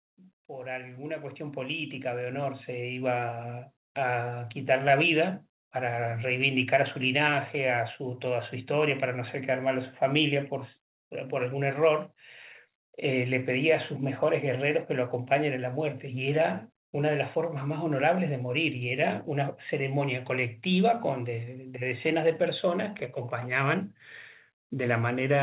por alguna cuestión política de honor, se iba a quitar la vida para reivindicar a su linaje, a su, toda su historia, para no hacer quedar mal a su familia por, s- por algún error eh, le pedía a sus mejores guerreros que lo acompañen en la muerte y era una de las formas más honorables de morir y era una ceremonia colectiva con de, de decenas de personas que acompañaban de la manera